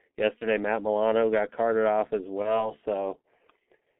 yesterday Matt Milano got carted off as well. So,